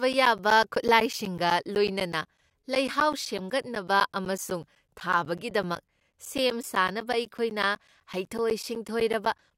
ꯌꯥꯕ ꯈꯨꯠꯂꯥꯏꯁꯤꯡꯒ ꯂꯣꯏꯅꯅ ꯂꯩꯍꯥꯎ ꯁꯦꯃꯒꯠꯅꯕ ꯑꯃꯁꯨꯡ ꯊꯥꯕꯒꯤꯗꯃꯛ ꯁꯦꯝ ꯁꯥꯅꯕ ꯑꯩꯈꯣꯏꯅ ꯍꯩꯊꯣꯏ ꯁꯤꯡꯊꯣꯏꯔꯕ